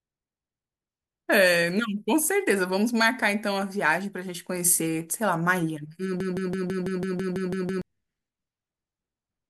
É, não, com certeza. Vamos marcar então a viagem para a gente conhecer, sei lá, Miami,